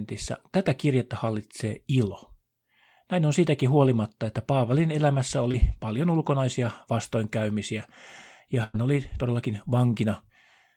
tätä kirjettä hallitsee ilo. Näin on siitäkin huolimatta, että Paavalin elämässä oli paljon ulkonaisia vastoinkäymisiä, ja hän oli todellakin vankina